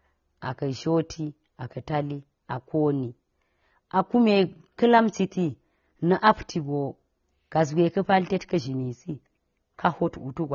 a ka̱ shoti, a ka̱ tali, a koni, a kume ka̱ lamciti na̱ apti go, gas gwe ka̱ paltet ka̱ shimi si, ka hwot wutu gwa